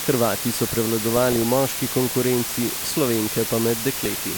Hrvati so prevladovali v moški konkurenci, Slovenke pa med dekleti.